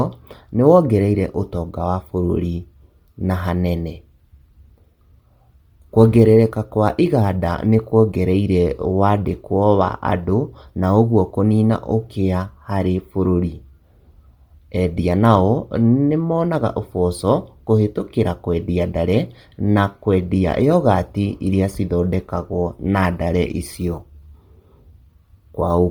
nĩwongereire ũtonga wa bũrũri na ha nene. Kuongerereka kwa iganda nĩkuongereire wandĩkwo wa andũ, na ũguo kũnina ũkĩa harĩ bũrũri. Endia nao nĩmonaga ũboco kũhĩtũkĩra kwendia ndare na kwendia yogati iria ithondekagwo na ndare icio. Kwa